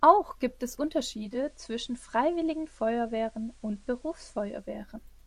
Auch gibt es Unterschiede zwischen Freiwilligen Feuerwehren und Berufsfeuerwehren.